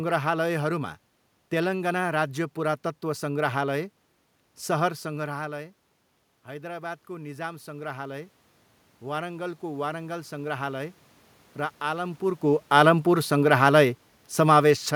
सङग्रहालयहरूमा तेलङ्गना राज्य पुरातत्त्व सङ्ग्रहालय, सहर सङ्ग्रहालय, हैदराबादको निजाम सङ्ग्रहालय, वारङ्गलको वारङ्गल सङ्ग्रहालय र आलमपुरको आलमपुर सङ्ग्रहालय समावेश